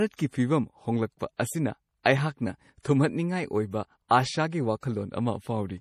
ꯐꯤꯚꯝ ꯍꯣꯡꯂꯛꯄ ꯑꯁꯤꯅ ꯑꯩꯍꯥꯛꯅ ꯊꯨꯝꯍꯠꯅꯤꯡꯉꯥꯏ ꯑꯣꯏꯕ ꯑꯥꯁꯥꯒꯤ ꯋꯥꯈꯜꯂꯣꯟ ꯑꯃ ꯐꯥꯎꯔꯤ꯫